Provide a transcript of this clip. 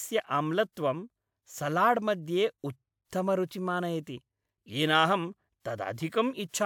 आम्लत्वं सलाड्मध्ये उत्तमरुचिं आनयति, येनाहम् तदधिकम्